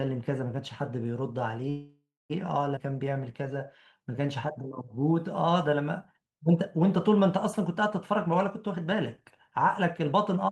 كذا ما كانش حد بيرد عليه اه لما كان بيعمل كذا ما كانش حد موجود اه ده لما وانت وانت طول ما انت اصلا كنت قاعد تتفرج ما ولا كنت واخد بالك عقلك الباطن اه